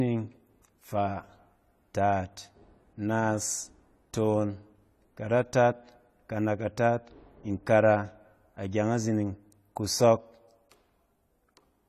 Zining, faa, taat, naas, toon, karataat, kanakataat, nkara, ɛgyeng’azing, kusↄk.